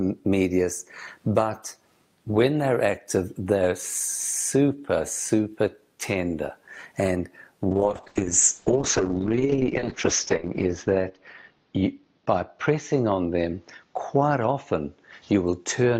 the medius, but when they're active, they're super, super tender. And what is also really interesting is that you, by pressing on them, quite often you will turn